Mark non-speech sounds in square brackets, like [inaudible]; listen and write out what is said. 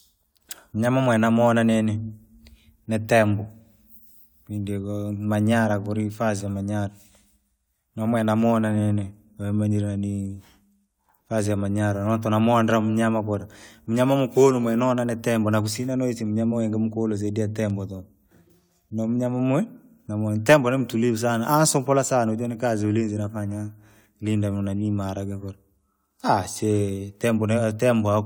[noise] mnyama mwee namuona nini, ni tembo, pindikoo manyara kure hifadhi ya manyara, nemwe namwona nini, nemanyire yani, hifadhi ya manyara. namondia mnyama kula, mnyama mukuluu mwe noona ni tembo na kusinaa nosii mnyama wingi mutulu zaidi ya tembo tuku. [noise] nomnyama mwee! Nomoaana tembo ni mtulivu sana anisumbukaa sana ujonikazi ulinzi nafanya. Linda nanii maharage kura, [hesitation] tembo nie- tembo